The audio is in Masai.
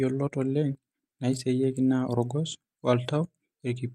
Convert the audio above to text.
yiolot oleng naiseyieki naa orgos, oltau, irkipieu,